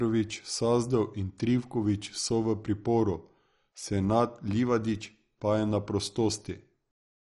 Petrović, Sazdov in Trivković so v priporu, Senad Livadić pa je na prostosti.